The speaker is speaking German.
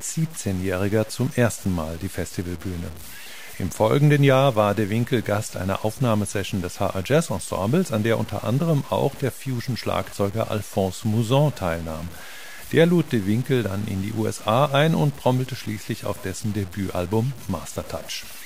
17-Jähriger zum ersten Mal die Festivalbühne. Im folgenden Jahr war De Winkel Gast einer Aufnahmesession des HR Jazz Ensembles, an der unter anderem auch der Fusion-Schlagzeuger Alphonse Mouzon teilnahm. Der lud De Winkel dann in die USA ein und trommelte schließlich auf dessen Debütalbum Master Touch.